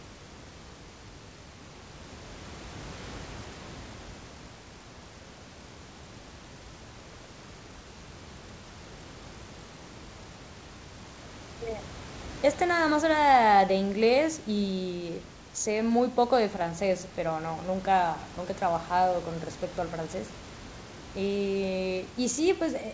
Este nada más era de inglés y sé muy poco de francés, pero no, nunca, nunca he trabajado con respecto al francés. Eh, y sí, pues eh,